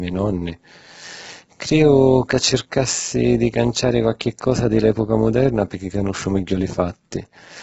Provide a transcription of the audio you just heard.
mei nonni. Criju ca circassi di canciari qualchi cosa di l'èpuca muderna picchì canusciu megghiu li fatti.